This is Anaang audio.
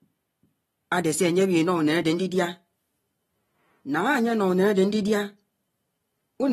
ádésé ányé wínó ùnén ádé ñdidiá, náñá ányé nó ùnén ádé ñdidiá, ùnén